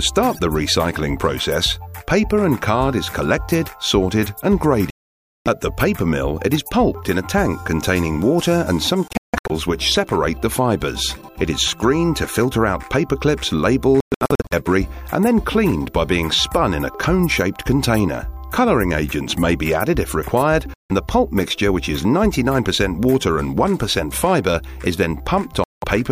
start the recycling process, paper and card is collected, sorted and graded. At the paper mill, it is pulped in a tank containing water and some chemicals which separate the fibres. It is screened to filter out paper clips, labels and other debris and then cleaned by being spun in a cone-shaped container. Colouring agents may be added if required the pulp mixture which is 99% water and 1% fibre is then pumped on paper